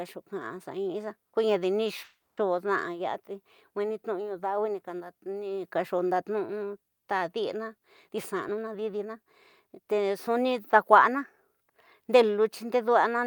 kaxotaxa xiti xa kodani, xa dai yaa te nuveña truvi nu daui. Kaxo ndatnuu te ditina di xanuña, didina, te nxu ni xakua'ana nde lutyi nde du'a